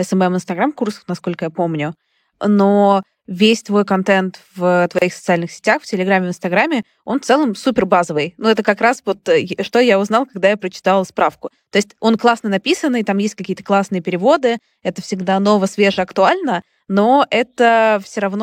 SMM Instagram курсах, насколько я помню, но весь твой контент в твоих социальных сетях, в Телеграме, в Инстаграме, он в целом супер базовый. Но ну, это как раз вот э, что я узнал, когда я прочитала справку. То есть он классно написанный, там есть какие-то классные переводы, это всегда ново, свеже, актуально, но это все равно